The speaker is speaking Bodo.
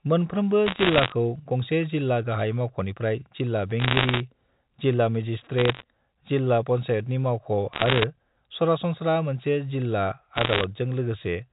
मोनफ्रोमबो जिल्लाखौ गंसे जिल्ला गाहाय मावख'निफ्राय जिल्ला बेंगिरि, जिल्ला मेजिस्ट्रेट, जिल्ला पंचायतनि मावख' आरो सरासनस्रा मोनसे जिल्ला आदालतजों लोगोसे